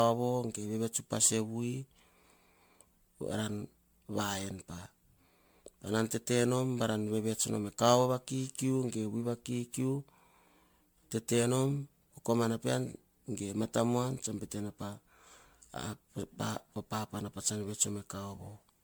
kaovoi vara vaen pa. Varan tetenom varan vevets nom ekaovo va kikiu tetenom vevets nom ekaovo va kikiu. Vui va kikiu tetenom, kokomana pian matamuan tsa betena popapana pasan vets nom ekaovo.